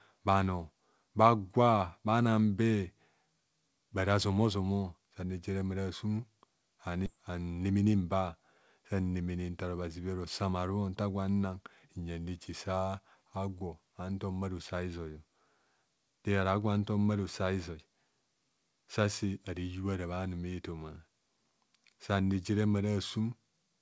bhanoo aragwa bhanang be sanyang be bha raa zomozomo sa nsi ruko nta nan thaar obhazi bero san anhumo anang bhoven fa anhumo aji bharoso aizoi